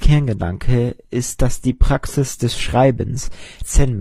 Kerngedanke ist, dass die Praxis des Schreibens